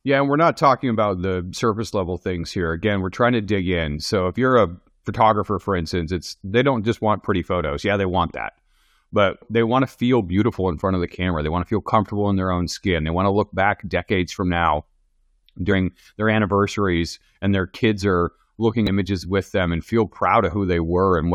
Yeah, and we're not talking about the surface level things here. Again, we're trying to dig in. So if you're a photographer, for instance, it's they don't just want pretty photos. Yeah, they want that. But they want to feel beautiful in front of the camera. They want to feel comfortable in their own skin. They want to look back decades from now during their anniversaries and their kids are looking images with them and feel proud of who they were and